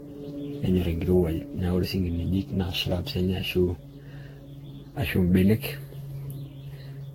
menyor enkirowuaj. ore sii nkinejik naa, shrubs Enya ashu benek,